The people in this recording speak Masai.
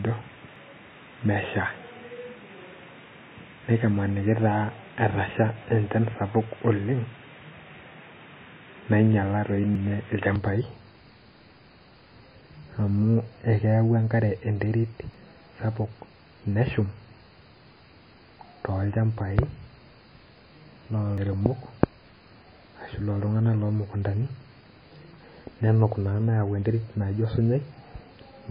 ajo nesha nikimaniki etasha enchana sapuk oleng nainyal dei ninye lchampai amu keyau enkare enterit sapuk neshum toolchampai loolairemok ashu looltunganak loonchampai, nenuk naa neyau enterit naijo osinyai